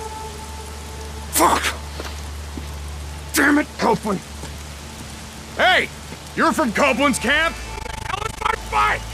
Fuck! Damn it, Copeland. Hey! You're from Copeland's camp? Where the hell is my bike?